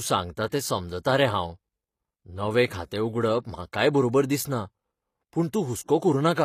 सांगता तें समजतां रे हांव. नवें खातें उगडप म्हाकाय बरोबर दिसना, पूण तूं हुस्को करुं नाका.